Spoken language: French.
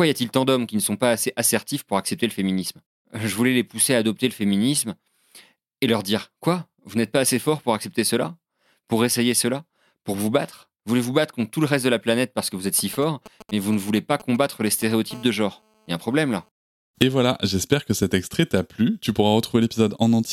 y a-t-il tant d'hommes qui ne sont pas assez assertifs pour accepter le féminisme Je voulais les pousser à adopter le féminisme et leur dire Quoi Vous n'êtes pas assez fort pour accepter cela Pour essayer cela Pour vous battre Vous voulez vous battre contre tout le reste de la planète parce que vous êtes si fort, mais vous ne voulez pas combattre les stéréotypes de genre. Il y a un problème là. Et voilà, j'espère que cet extrait t'a plu. Tu pourras retrouver l'épisode en entier